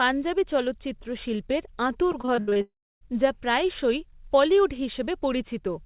পঞ্জাবি চলচ্চিত্র শিল্পের আঁতুড়ঘর রয়েছে, যা প্রায়শই 'পলিউড' হিসাবে পরিচিত।